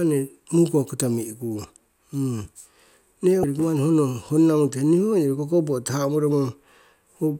mani muukowo koto mihkung neh roki mani ho gnong honna gnung tuhemung nii ho ong yori cocoa board haha' moromong ho